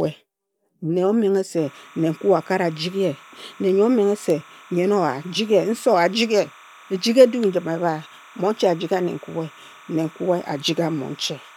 Nne omenghe se nankue akara jighi ye. Nne yo omenghe se nyen owa jighi ye, nse owa jighi ye. Ejik edu njim ebhae. Monche ajigha nenkue, nenkue a jigha monche.